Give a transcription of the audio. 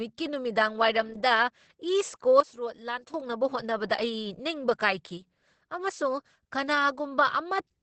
ꯅꯨꯃꯤꯠꯀꯤ ꯅꯨꯃꯤꯗꯥꯡꯋꯥꯏꯔꯝꯗ east coast road ꯂꯥꯟꯊꯣꯛꯅꯕ ꯍꯣꯠꯅꯕꯗ ꯑꯩ ꯅꯤꯡꯕ ꯀꯥꯏꯈꯤ ꯑꯃꯁꯨꯡ ꯀꯅꯥꯒꯨꯝꯕ ꯑꯃꯠꯇꯅ